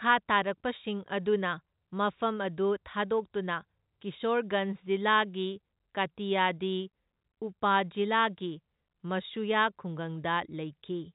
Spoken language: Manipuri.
ꯃꯈꯥꯇꯥꯔꯛꯄꯁꯤꯡ ꯑꯗꯨꯅ ꯃꯐꯝ ꯑꯗꯨ ꯊꯥꯗꯣꯛꯇꯨꯅ ꯀꯤꯁꯣꯔꯒꯟꯖ ꯖꯤꯂꯥꯒꯤ ꯀꯥꯇꯤꯌꯥꯗꯤ ꯎꯄꯥꯖꯤꯂꯥꯒꯤ ꯃꯁꯨꯌꯥ ꯈꯨꯡꯒꯪꯗ ꯂꯩꯈꯤ꯫